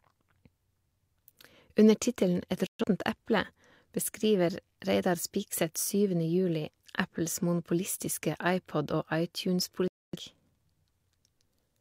Under tittelen "Et råttent eple" beskriver Reidar Spigseth 7. juli Apples monopolistiske iPod- og iTunes-politikk.